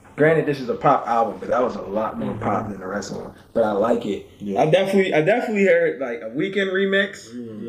Granted, this is a pop album, but that was a lot more mm-hmm. pop than the rest of them. But I like it. Yeah. I definitely, I definitely heard like a Weeknd remix.